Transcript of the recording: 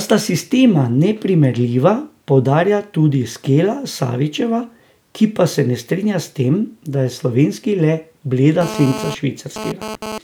sta sistema neprimerljiva, poudarja tudi Skela Savičeva, ki pa se ne strinja s tem, da je slovenski le bleda senca švicarskega.